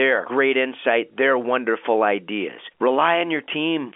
their great insight, their wonderful ideas. Rely on your team,